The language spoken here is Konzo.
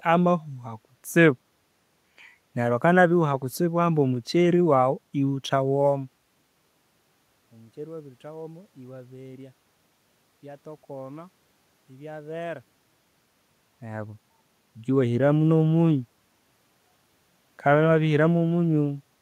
amahuha kutsibu neryo akabya abirihuha kutsibu iwahamba omucheri waghu ighutha womwo. Omucheri wabirythawomo iwaberya, ibyathokoma ibyabera neryo iwahiramo no munyu. Ghukabya wabirihira mwo munyu,